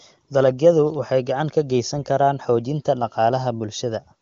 Dalagyadu waxay gacan ka geysan karaan xoojinta dhaqaalaha bulshada.